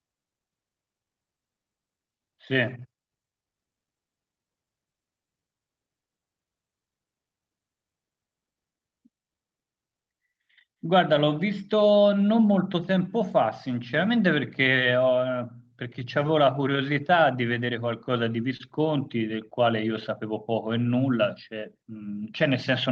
sì. Guarda, l'ho visto non molto tempo fa, sinceramente, perché, ho- perché avevo la curiosità di vedere qualcosa di Visconti, del quale io sapevo poco e nulla, cioè, mm, cioè, nel senso